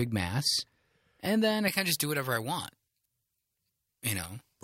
big mass and then I kind of just do whatever I want, you know?